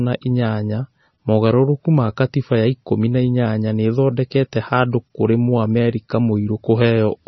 na inyanya- moogarũrũku ma gatiba ya ikũmi na inya nĩthondokete handũ kũrĩ Mũamerika mũirũ kũheo